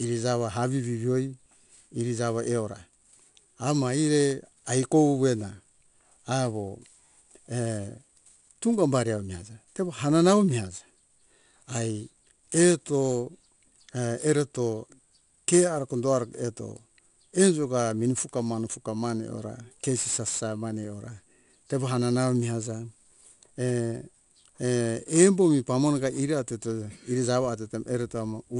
iri jawo eora ama ire aiko ovena awo err tungo bari ami aza tevo hanana mi aza ai eto a ereto ke aroko do araketo eujuga menifuka mane fuka mane ora ke sasa mane ora tevo hanana mi aza err err iumbui pamone ga iriato keora i jawo eto ta ere tamo